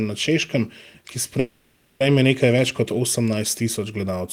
na Češkem, ki sprejme nekaj več kot osemnajst tisoč gledalcev.